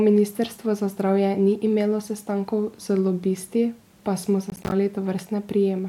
ministrstvo za zdravje ni imelo sestankov z lobisti, pa smo zaznali tovrstne prijeme.